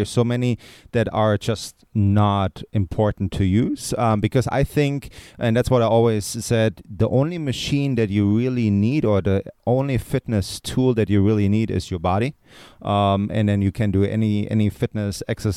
there's so many that are just not important to use um, because I think, and that's what I always said, the only machine that you really need or the only fitness tool that you really need is your body, um, and then you can do any any fitness